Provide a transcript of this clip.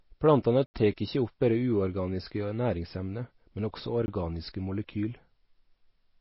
Plantane tek ikkje opp berre uorganiske næringsemne, men også organiske molekyl.